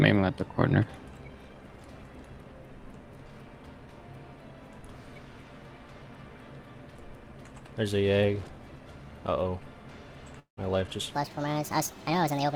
aiming at the corner. There's a egg. Uh-oh. My life just flashed before my eyes. I was, I know I was in the open dome. I was